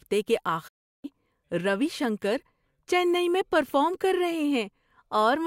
ہفتے کے آخر روی شنکر چنئی میں پرفارم کر رہے ہیں اور